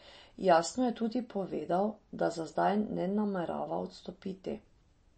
Jasno je tudi povedal, da za zdaj ne namerava odstopiti.